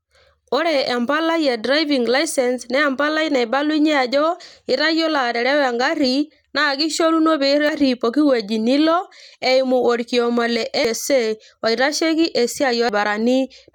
ore empalai e driving licence naa empali naibalunyie ajo itayiolo aterewa engarri naa kishoruno piirew engarri poki wueji nilo eimu orkioma le NTSA oitasheki esiai orbaribarani